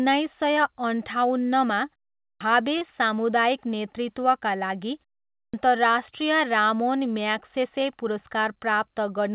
उन्नाइस सय अन्ठाउन्नमा भाभे सामुदायिक नेतृत्वका लागि अन्तर्राष्ट्रिय रामोन म्याग्सेसे पुरस्कार प्राप्त गर्ने